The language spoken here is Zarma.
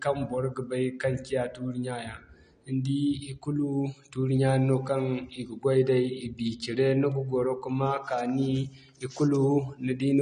kaŋ bor ga bay kaŋ ciya tuuri ɲya yaŋ. Ni di ikulu tuuri ɲya yaŋ no kaŋ i ga goy day i cire ni ga gwaro ka ma kaani ikulu ni di